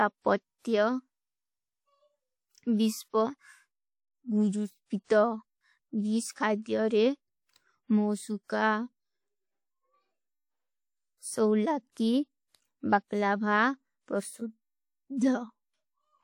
ସ୍ତାପତ୍ଯା। ଦୀ ଶାଂସ୍କୁର୍ତି ଵିଶଯୋରେ କିଛୀ କହୀ ପାରୀ ରେକୀ। ଦୀ ଶାଂସ୍କୁର୍ତି ଏକା ଅତୀ ପୁରୁନା ଏତିହା ଅତେ। ଦୀ ଶାଂସ୍କୁର୍ତି ଏକା ଅତୀ ପୁରୁନା ଏତିହା ଅତେ।